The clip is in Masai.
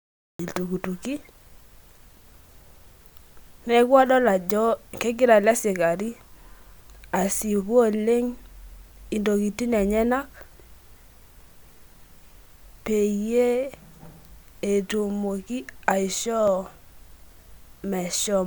iltukutuki, neeku adol ajo, kegira ele sikari asipu oleng intokitin enyenak, peyie etumoki aishoo meshomo.